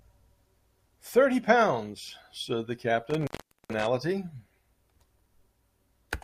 Thirty pounds, said the captain finality.